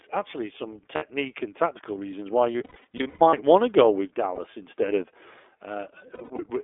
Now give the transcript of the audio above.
actually some technique and tactical reasons why you you might want to go with Dallas instead of uh, w- w-